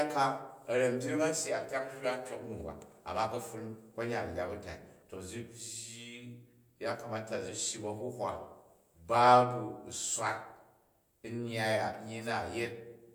ka a̱ra̱mbyring an syak kyang hywa a̱nityok nu ba amma ka̱pfuni konyan a yya ba̱tar. To zi byyi, yakamata ziyya a̱huhwa ba bu swat nnyyai a̱, nyyi na yet